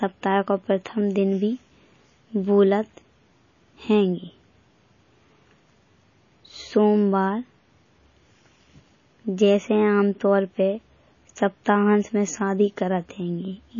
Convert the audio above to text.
सप्ताह को प्रथम दिन भी बोलत हैंगे। सोमवार जैसे आमतौर पे सप्ताहां में शादी करत हैंगे।